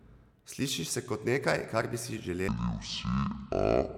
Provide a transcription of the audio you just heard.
Sliši se kot nekaj, kar bi si želeli vsi, a ...